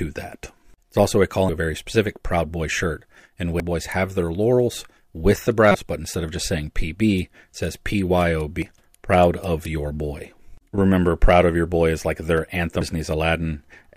that. It's also a calling a very specific Proud Boy shirt, in which Boys have their laurels with the brass but instead of just saying PB, it says PYOB, Proud of Your Boy. Remember, Proud of Your Boy is like their anthem Disney's Aladdin,